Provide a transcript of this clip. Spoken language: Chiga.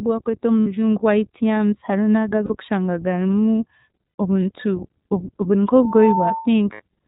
agu bakweta omu Rujungu white yarms hariho n'aga agu okushanga garimu obuntu biri nk'obugoyi bwa pink,